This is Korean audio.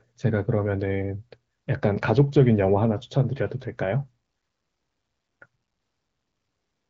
제가 그러면은 약간 가족적인 영화 하나 추천드려도 될까요?